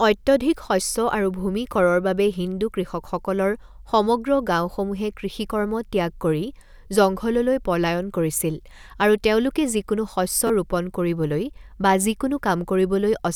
অত্যধিক শস্য আৰু ভূমি কৰৰ বাবে হিন্দু কৃষকসকলৰ সমগ্ৰ গাওঁসমূহে কৃষিকৰ্ম ত্যাগ কৰি জংঘললৈ পলায়ন কৰিছিল, আৰু তেওঁলোকে যিকোনো শস্য ৰোপন কৰিবলৈ বা যিকোনো কাম কৰিবলৈ